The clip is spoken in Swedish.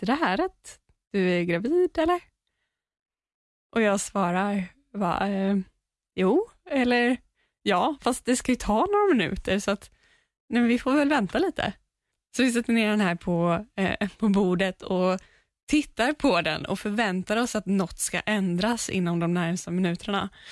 det här att du är gravid eller? Och jag svarar, va, eh, jo, eller ja, fast det ska ju ta några minuter så att nej, vi får väl vänta lite. Så vi sätter ner den här på, eh, på bordet och tittar på den och förväntar oss att något ska ändras inom de närmsta minuterna.